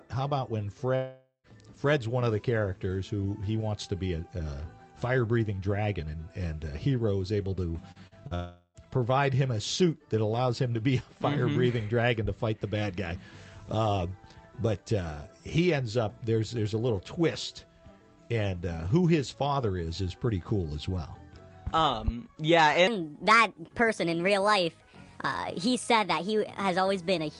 how about when Fred Fred's one of the characters who he wants to be a, a fire breathing dragon, and, and a uh, Hero is able to uh, provide him a suit that allows him to be a fire mm-hmm. breathing mm-hmm. dragon to fight the bad guy. Uh, but uh, he ends up there's there's a little twist, and uh, who his father is is pretty cool as well. Um, yeah, and that person in real life, uh, he said that he has always been a